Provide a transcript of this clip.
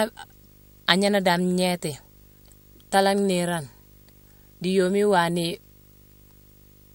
Na-naa-agnééné dan ngnééti, taalanne niirane, dii yooma iwaawanii